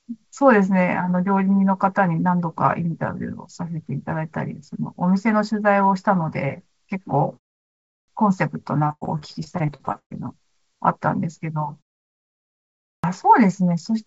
そうですね。あの、料理人の方に何度かインタビューをさせていただいたり、その、お店の取材をしたので、結構、コンセプトなどをお聞きしたりとかっていうのあったんですけど、あ、そうですね。そし